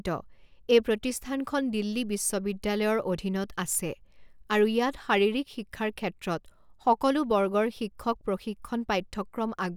এই প্ৰতিষ্ঠানখন দিল্লী বিশ্ববিদ্যালয়ৰ অধীনত আছে আৰু ইয়াত শাৰীৰিক শিক্ষাৰ ক্ষেত্ৰত সকলো বৰ্গৰ শিক্ষক প্ৰশিক্ষণ পাঠ্যক্ৰম